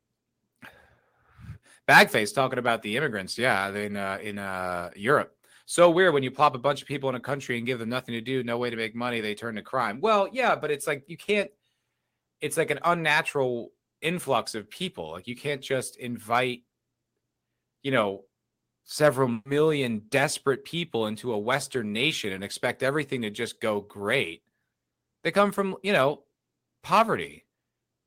Bagface talking about the immigrants, yeah, in uh, in uh, Europe so weird when you plop a bunch of people in a country and give them nothing to do, no way to make money, they turn to crime. Well, yeah, but it's like you can't, it's like an unnatural influx of people. Like you can't just invite, you know, several million desperate people into a Western nation and expect everything to just go great. They come from, you know, poverty.